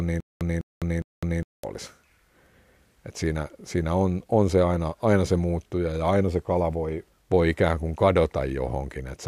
olisi. Et siinä, siinä on, on se aina, aina se muuttuja ja aina se kala voi, voi ikään kuin kadota johonkin, että